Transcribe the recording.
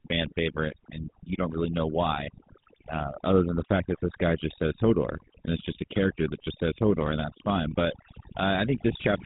fan favorite, and you don't really know why. Uh, other than the fact that this guy just says Hodor, and it's just a character that just says Hodor, and that's fine. But uh, I think this chapter